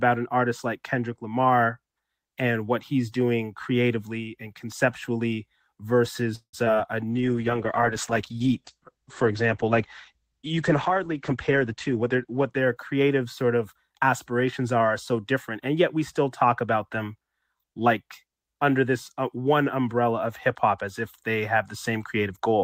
about an artist like Kendrick Lamar and what he's doing creatively and conceptually versus uh, a new younger artist like Yeat, for example, like you can hardly compare the two. What their what their creative sort of aspirations are are so different, and yet we still talk about them like under this uh, one umbrella of hip hop as if they have the same creative goals.